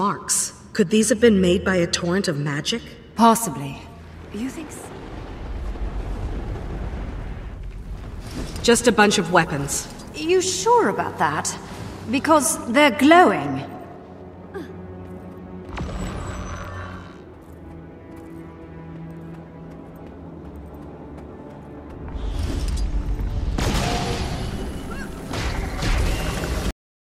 marks. Could these have been made by a torrent of magic? Possibly. You think so? Just a bunch of weapons. You sure about that? Because they're glowing. Feel